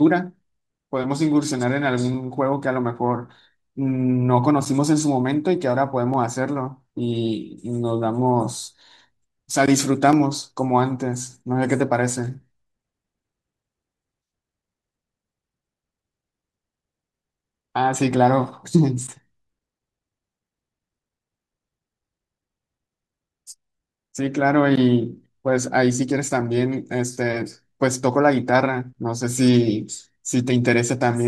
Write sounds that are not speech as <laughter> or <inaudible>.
aventura. Podemos incursionar en algún juego que a lo mejor mm, no conocimos en su momento y que ahora podemos hacerlo y y nos damos, o sea, disfrutamos como antes. No sé qué te parece. Ah, sí, claro. <laughs> Sí, claro, y pues ahí si quieres también, este, pues toco la guitarra. No sé si, si te interesa